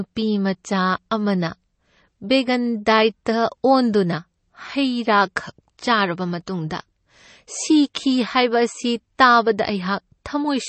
ꯅꯨꯄꯤ ꯃꯆꯥ ꯑꯃꯅ ꯕꯦꯒꯟ ꯗꯥꯏꯠꯇ ꯑꯣꯟꯗꯨꯅ ꯍꯩꯔꯥꯈꯛ ꯆꯥꯔꯕ ꯃꯇꯨꯡꯗ ꯁꯤꯈꯤ ꯍꯥꯏꯕ ꯑꯁꯤ ꯇꯥꯕꯗ ꯑꯩꯍꯥꯛ ꯊꯝꯃꯣꯏ